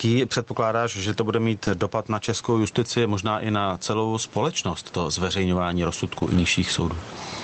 Jaký předpokládáš, že to bude mít dopad na českou justici, možná i na celou společnost, to zveřejňování rozsudku i nižších soudů?